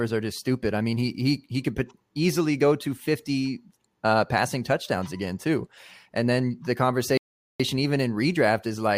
are just stupid. I mean, he he he could easily go to 50 uh, passing touchdowns again too. And then the conversation, even in redraft, is like